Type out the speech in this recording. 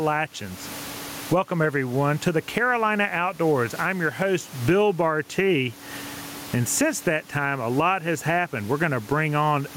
Appalachians. Welcome, everyone, to the Carolina Outdoors. I'm your host, Bill Bartee, and since that time, a lot has happened. We're going to bring on